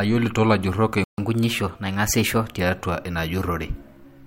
Etayiolito lajurok enkunyisho naingaseisho tiatua inajurore.